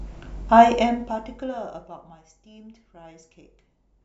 I Am particular about My Steamed Rice Cake